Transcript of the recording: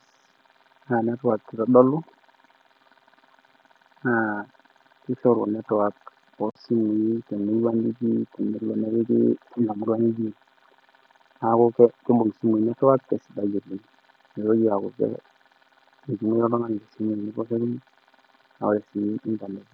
naa network itodolu, naa kishoru network te wueji nitii temurua nitii neeku kibung' isimui network tesidai oleng. nitoki aaku ore inernet kisidai